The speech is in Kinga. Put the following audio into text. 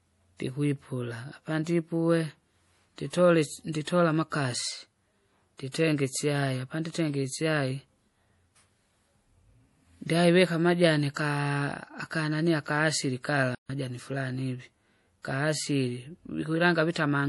Ndikwipula, apandipue, nditole isu- nditola amakasi, nditenge isyai apanditenge isyai. Ndaivika amajani kaa akanani aka asili kala majani furani ivi, kaa asili vikwilanga vita